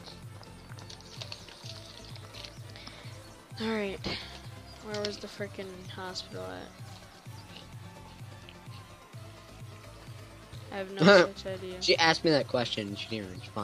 Alright. Where was the freaking hospital at? I have no such idea. She asked me that question and she didn't respond